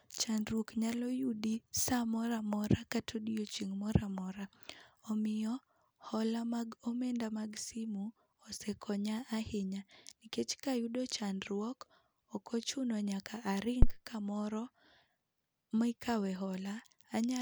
chandruok nyalo yudi saa moro amora kata odiecheng' moro amora. Omiyo hola mag omenda mag simu osekonya ahinya, nikech kayudo chandruok ok ochuno nyaka aring kamoro mikawe hola. Anyalo